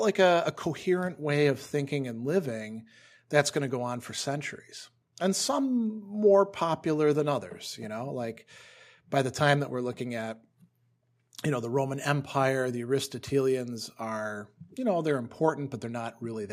like a, a coherent way of thinking and living that's going to go on for centuries. And some more popular than others, you know, like by the time that we're looking at, you know, the Roman Empire, the Aristotelians are, you know, they're important, but they're not really